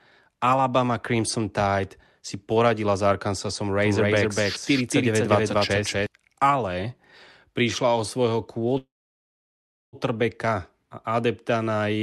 Alabama Crimson Tide – si poradila s Arkansasom Razorbacks 49-26, ale prišla o svojho quarterbacka a adepta na